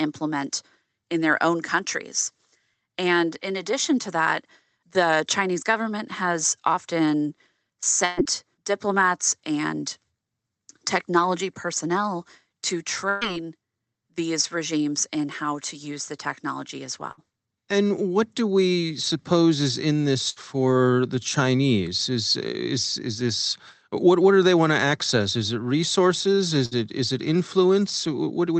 implement in their own countries. And in addition to that, the Chinese government has often sent diplomats and technology personnel to train these regimes in how to use the technology as well. And what do we suppose is in this for the Chinese? Is is is this what what do they want to access? Is it resources? Is it is it influence? What what